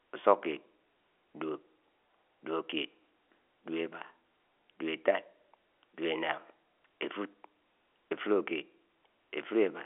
Úsúkked. Duọp. Dúọkéd. Duọébá. Dúọétá. Dúọ éṉaṉ. Éfúd. Efúdkéd. Efúdébá.